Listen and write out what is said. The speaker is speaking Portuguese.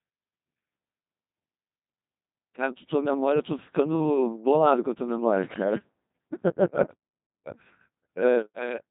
Cara, tu, tua memória, eu tô ficando bolado com a tua memória, cara. É, é,